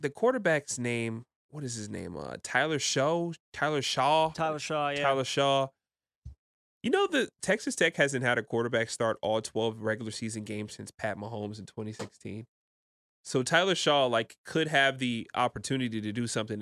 quarterback's name? What is his name? Uh, Tyler Shaw. Tyler Shaw. Tyler Shaw. Yeah. Tyler Shaw. You know the Texas Tech hasn't had a quarterback start all 12 regular season games since Pat Mahomes in 2016. So Tyler Shaw like could have the opportunity to do something